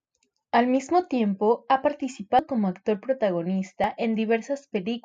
Al mismo tiempo, ha participado como actor protagonista en diversas